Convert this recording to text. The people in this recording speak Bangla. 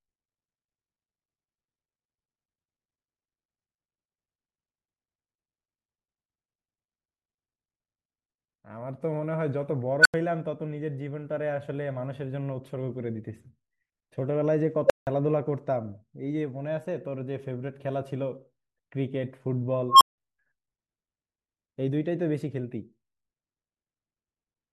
আমার তো মনে হয় যত বড় হইলাম তত নিজের জীবনটারে আসলে মানুষের জন্য উৎসর্গ করে দিতেছি ছোটবেলায় যে কত খেলাধুলা করতাম এই যে মনে আছে তোর যে ফেভারিট খেলা ছিল ক্রিকেট ফুটবল এই দুইটাই তো বেশি খেলতি